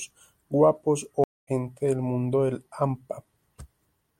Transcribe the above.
guapos o gente del mundo del hampa.